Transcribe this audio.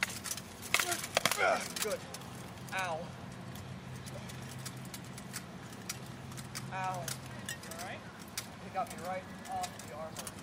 Good. Ow. Ow. All right. He got me right off the